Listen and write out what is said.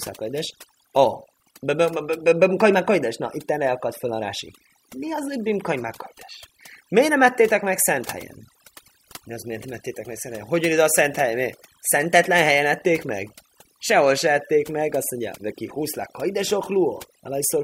kajdes, a, bemkajmá kajdes, na, itt elakadt föl a Rási. Mi az, hogy bimkajmá kajdes? Miért nem ettétek meg szent helyen? Mi az, miért nem ettétek meg szent helyen? Hogy jön ide a szent hely? Miért? Szentetlen helyen ették meg? Sehol se ették meg, azt mondja, veki húszlák kaidesok luó, alajszor